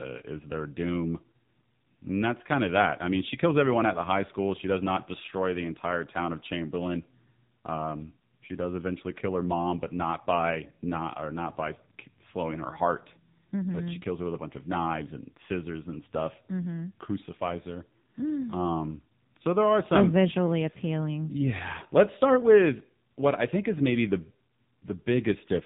is their doom. And that's kind of that. I mean, she kills everyone at the high school. She does not destroy the entire town of Chamberlain. Um, she does eventually kill her mom, but not by not or not by slowing her heart. Mm-hmm. But she mm-hmm. kills her with a bunch of knives and scissors and stuff. Mm-hmm. Crucifies her. um, so there are so some visually appealing. Yeah. Let's start with what I think is maybe the the biggest